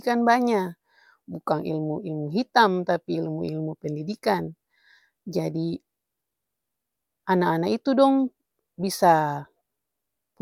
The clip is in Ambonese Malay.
banya. Bukang ilmu-ilmu hitam tapi ilmu-ilmu pendidikan. Jadi ana-ana itu dong bisa